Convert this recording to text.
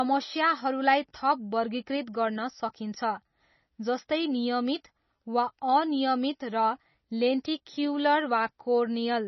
समस्याहरूलाई थप वर्गीकृत गर्न सकिन्छ, जस्तै नियमित वा अनियमित र लेन्टिक्युलर वा कोर्नियल।